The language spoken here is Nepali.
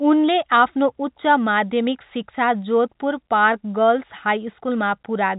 उनले आफ्नो उच्च माध्यमिक शिक्षा जोधपुर पार्क गर्ल्स हाई स्कुलमा पुरा